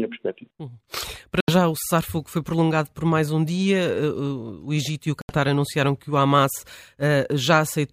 perspectiva. Uhum. Para já, o cessar-fogo foi prolongado por mais um dia. Eh, eh, o Egito e o Qatar anunciaram que o Hamas eh, já aceitou